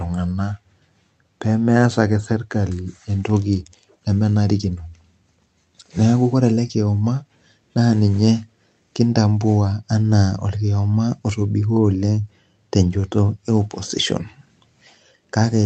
iltung'anak pemees ake sirkali entoki nemenarikino neeku kore ele kioma naa ninye kintambua anaa orkioma otobiko oleng tenchoto e opposition kake